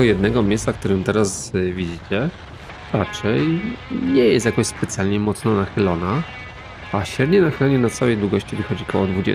jednego miejsca, którym teraz widzicie, raczej nie jest jakoś specjalnie mocno nachylona, a średnie nachylenie na całej długości wychodzi około 20.